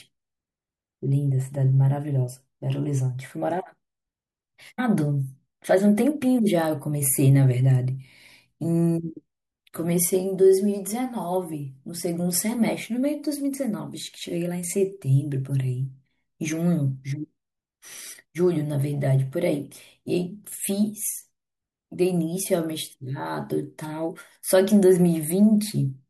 Linda cidade maravilhosa, Belo Horizonte. Fui morar mestrado faz um tempinho já, eu comecei, na verdade. Em- comecei em 2019, no segundo semestre, no meio de 2019, acho que cheguei lá em setembro, por aí. Junho, ju- julho, na verdade, por aí. E aí fiz, dei início ao mestrado e tal. Só que em 2020,